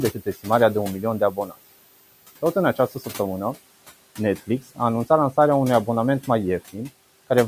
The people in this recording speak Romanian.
decât estimarea de un milion de abonați. Tot în această săptămână, Netflix a anunțat lansarea unui abonament mai ieftin, care